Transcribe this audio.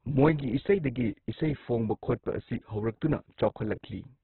ꯃꯣꯏꯒꯤ ꯏꯁꯩꯗꯒꯤ ꯏꯁꯩ ꯐꯣꯡꯕ ꯈꯣꯠꯄ ꯑꯁꯤ ꯍꯧꯔꯛꯇꯨꯅ ꯆꯥꯎꯈꯠꯂꯛꯂꯤ꯫